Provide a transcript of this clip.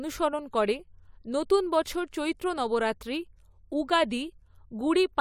অনুসরণ করে, নতুন বছর চৈত্র নবরাত্রি, উগাদি, গুড়ি